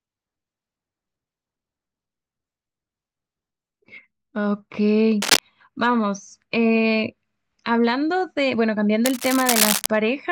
Ok, vamos. eh, hablando de, bueno, cambiando el tema de las parejas,